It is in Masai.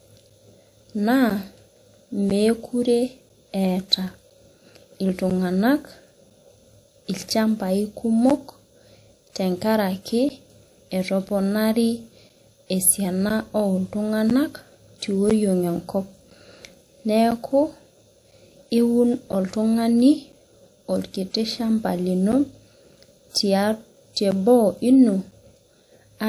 ,mookure eeta iltungank ilchamapai kumok tenkaraki etoponari esiana iltungank tioriong enkop. Neeku iun oltungani orkiti shampa lino, teboo ino